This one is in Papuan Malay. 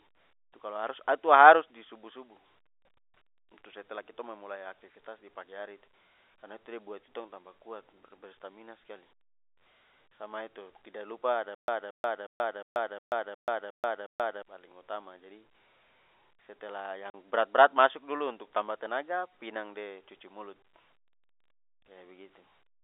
Itu kalo harus itu harus di subuh-subuh. Itu setelah ketong memulai aktivitas di pagi hari itu karna itu de buat ketong tambah kuat, stamina skali. Sama itu, tidak lupa ada paling utama. Jadi setelah yang berat-berat masuk dulu untuk tambah tenaga, pinang de masuk untuk cuci mulut, kaya begitu.